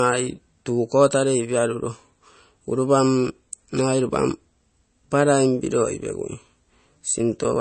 nagai tuu kotarei ipiaaruro egu ropa mm nagaii ropa paraim, piro oipegui,